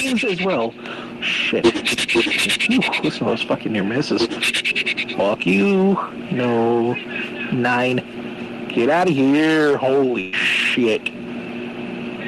as well. Shit. Oof, listen to those fucking near misses. Fuck you. No. Nine. Get out of here. Holy shit. It's